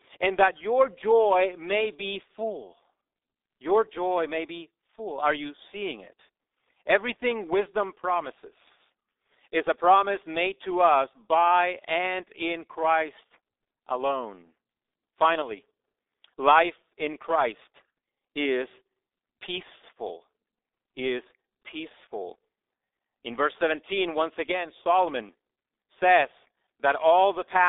and that your joy may be full. Your joy may be full. Are you seeing it? Everything wisdom promises is a promise made to us by and in Christ alone. Finally, life in Christ is peaceful, is peaceful. In verse 17, once again, Solomon says that all the paths